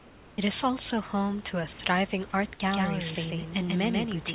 It is also home to a thriving art gallery scene and many boutique